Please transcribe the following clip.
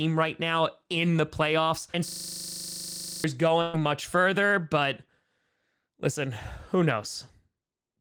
team right now in the playoffs. And Steelers going much further, but listen, who knows?